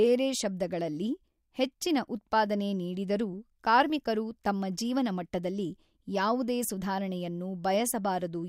ಬೇರೆ ಶಬ್ಧಗಳಲ್ಲಿ, ಹೆಚ್ಚಿನ ಉತ್ಪಾದನೆ ನೀಡಿದರೂ ಕಾರ್ಮಿಕರು ತಮ್ಮ ಜೀವನ ಮಟ್ಟದಲ್ಲಿ ಯಾವುದೇ ಸುಧಾರಣೆಯನ್ನು ಬಯಸಬಾರದು